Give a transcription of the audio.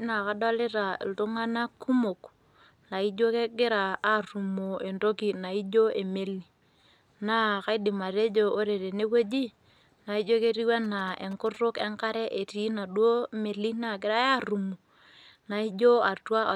naa kadolita iltung'ana kumok laaijo kegira aarrumoo entoki naijo emeli. Naa kaidim atejo ore tenewueji naaijo ketiu anaa enkutuk enkare etii naduo meli naagirai aarrumoo naaijo atua